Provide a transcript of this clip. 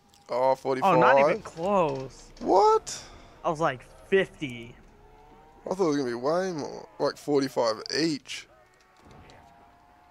Oh, 45. Oh, not even close. What? I was like 50. I thought it was going to be way more, like 45 each.